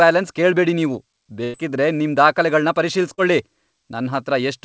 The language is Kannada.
ಬ್ಯಾಲೆನ್ಸ್ ಕೇಳ್ಬೇಡಿ ನೀವು. ಬೇಕಿದ್ರೆ ನಿಮ್ ದಾಖಲೆಗಳ್ನ ಪರಿಶೀಲ್ಸ್ಕೊಳಿ. ನನ್ಹತ್ರ ಎಷ್ಟ್